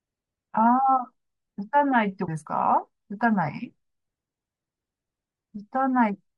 ああ、打たないってですか打たない打たない。